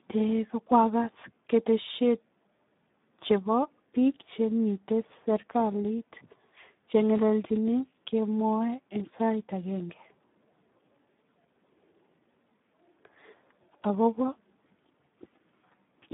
Eeh kwakas ketesiet chebo biik chemitei serikalit che ngelelchini kemwoe eng sait agenge akobo